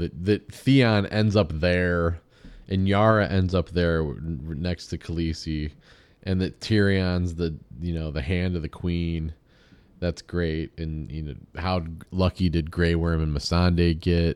that, that Theon ends up there and Yara ends up there next to Khaleesi and that Tyrion's the, you know, the hand of the queen. That's great. And, you know, how lucky did Grey Worm and Missandei get?